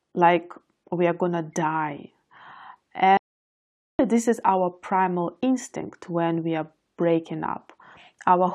Like we are gonna die. And this is our primal instinct when we are breaking up. Our